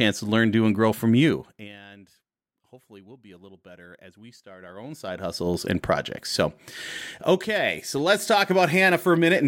chance to learn, do, and grow from you. And hopefully we'll be a little better as we start our own side hustles and projects. So, okay, so let's talk about Hannah for a minute and